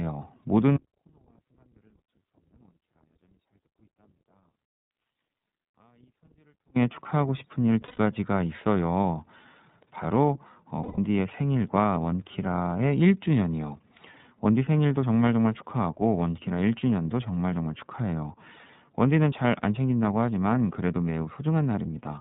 모든 코너와 순간들을 놓칠 수 없는 원키라 여전히 잘 듣고 있답니다. 아, 이 편지를 통해 축하하고 싶은 일 두 가지가 있어요. 바로 어, 원디의 생일과 원키라의 1주년이요. 원디 생일도 정말 정말 축하하고 원키라 1주년도 정말 정말 축하해요. 원디는 잘 안 챙긴다고 하지만 그래도 매우 소중한 날입니다.